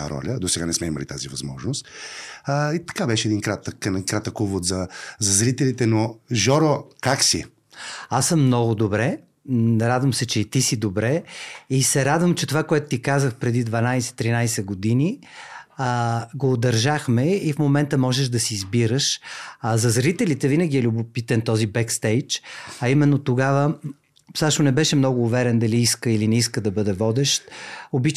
роля. До сега не сме имали тази възможност. А, и така беше един кратък, кратък увод за, за зрителите, но Жоро, как си? Аз съм много добре. Радвам се, че и ти си добре. И се радвам, че това, което ти казах преди 12-13 години, а, го удържахме и в момента можеш да си избираш. А, за зрителите винаги е любопитен този бекстейдж, а именно тогава Сашо не беше много уверен дали иска или не иска да бъде водещ. Обичаше